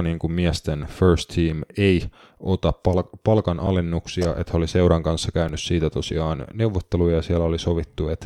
niin kuin miesten first team ei ota pal- palkan alennuksia, että he oli seuran kanssa käynyt siitä tosiaan neuvotteluja ja siellä oli sovittu, että